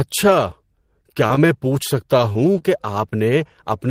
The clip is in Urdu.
اچھا! کیا میں پوچھ سکتا ہوں کہ آپ نے اپنا